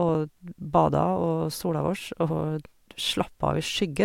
Og bada og sola oss og slappa av i skyggen.